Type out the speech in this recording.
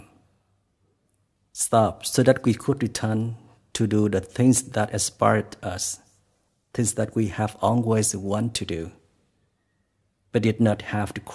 Stop so that we could return to do the things that inspired us, things that we have always wanted to do, but did not have the